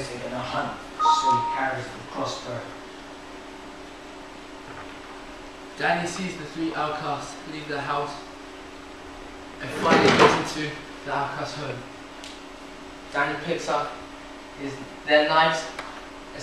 they're gonna hunt, so he carries the crossbow. Danny sees the three outcasts leave the house and finally gets into the outcast home. Danny picks up his, their knives and